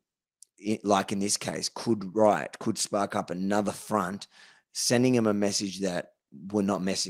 it, like in this case, could write, could spark up another front, sending them a message that we're not messing